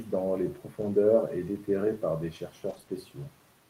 dans les profon deurs et déterrée par des chercheurs spéciaux.